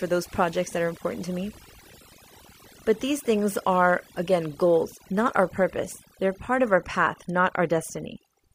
for those projects that are important to me. But these things are, again, goals, not our purpose. They're part of our path, not our destiny.